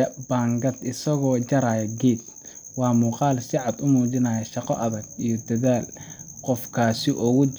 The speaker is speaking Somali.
baangad, isagoo jaraya geed. Waa muuqaal si cad u muujinaya shaqo adag iyo dadaal qofkaasi ugu